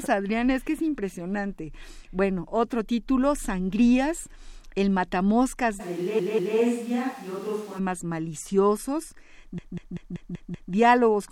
Adriana, es que es impresionante. Bueno, otro título, Sangrías el Matamoscas de Lesbia y otros poemas maliciosos, Diálogos